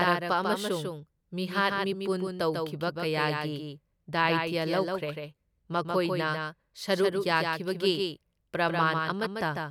ꯂꯥꯟꯗꯥꯔꯛꯄ ꯑꯃꯁꯨꯡ ꯃꯤꯍꯥꯠ ꯃꯤꯄꯨꯟ ꯇꯧꯈꯤꯕ ꯀꯌꯥꯒꯤ ꯗꯥꯢꯇ꯭ꯌ ꯂꯧꯈ꯭ꯔꯦ, ꯃꯈꯣꯢꯅ ꯁꯔꯨꯛ ꯌꯥꯈꯤꯕꯒꯤ ꯄ꯭ꯔꯃꯥꯟ ꯑꯃꯠꯇ